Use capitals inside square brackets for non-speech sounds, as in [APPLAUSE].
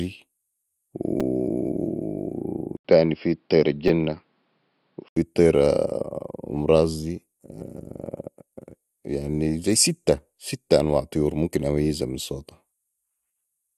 و [HESITATION] تاني في طير الجنه وفي الطيره ام راس دي اه.... يعني زي سته سته انواع طيورممكن اميزا من صوتها